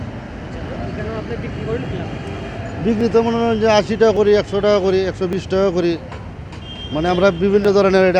বিক্রি তো মনে হয় যে আশি টাকা করি একশো টাকা করি একশো বিশ টাকা করি মানে আমরা বিভিন্ন ধরনের এটা